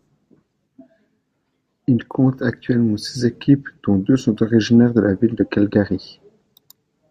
Il compte actuellement six équipes, dont deux sont originaires de la ville de Cagliari.